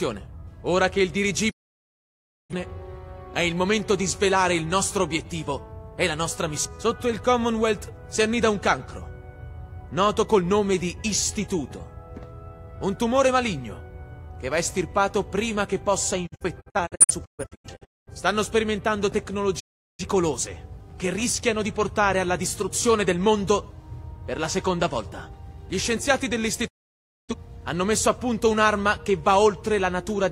Ora che il dirigibile posizione, è il momento di svelare il nostro obiettivo e la nostra missione. Sotto il Commonwealth si annida un cancro, noto col nome di istituto. Un tumore maligno che va estirpato prima che possa infettare la superficie. Stanno sperimentando tecnologie pericolose che rischiano di portare alla distruzione del mondo per la seconda volta. Gli scienziati dell'istituto hanno messo a punto un'arma che va oltre la natura